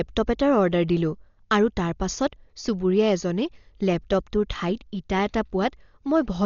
laptop এটাৰ order দিলোঁ আৰু তাৰ পাছত চুবুৰীয়া এজনে লেপটপটোৰ ঠাইত ইটা এটা পোৱাত মই